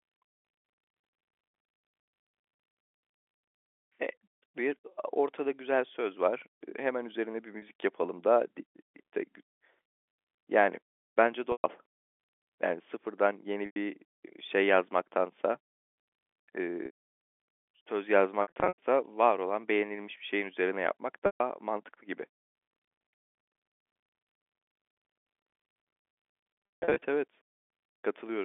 E, Bir ortada güzel söz var. Hemen üzerine bir müzik yapalım da di- de- yani bence doğal. Yani sıfırdan yeni bir şey yazmaktansa, e, söz yazmaktansa var olan beğenilmiş bir şeyin üzerine yapmak daha mantıklı gibi. Evet evet katılıyorum.